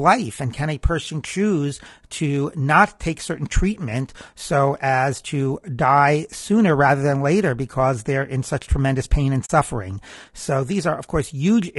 life and can a person choose to not take certain treatment so as to die sooner rather than later because they're in such tremendous pain and suffering. So these are, of course, huge